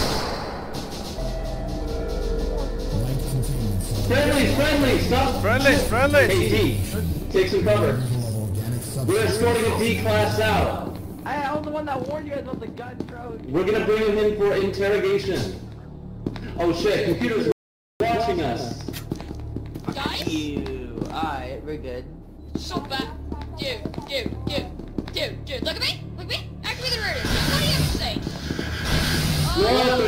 Friendly, friendly, stop! Friendly, friendly! Hey, D, take some cover. We're escorting a D-class out. I was the one that warned you guys about the gun, bro. We're gonna bring him in for interrogation. Oh shit, computer's watching us. Guys? Alright, we're good. So bad. Dude, dude, dude, dude, dude. Look at me. Look at me. Act like an What do you have to say? Oh, Look,